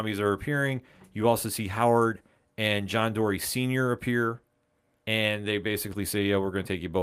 are appearing. You also see Howard and John Dorie Senior appear, and they basically say, "Yeah, we're going to take you